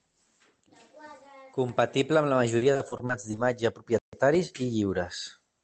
Compatible amb la majoria de formats d'imatge propietaris i lliures.